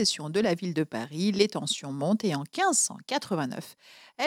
possession de la ville de Paris, les tensions montent et en 1589, elle